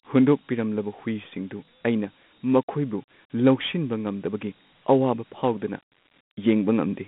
ꯍꯨꯟꯗꯣꯛꯄꯤꯔꯝꯂꯕ ꯍꯨꯏꯁꯤꯡꯗꯨ ꯑꯩꯅ ꯃꯈꯣꯏꯕꯨ ꯂꯧꯁꯤꯟꯕ ꯉꯝꯗꯕꯒꯤ ꯑꯋꯥꯕ ꯐꯥꯎꯗꯅ ꯌꯦꯡꯕ ꯉꯝꯗꯦ